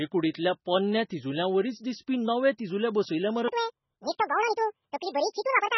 रांदचेकूडींतल्या पोरण्या तिजुल्यांवरीच दिसपी नवे तिजुले बसयले मरे तुवें. निखटो गवंडो न्ही तूं, तकली बरी चिंतून वापरता.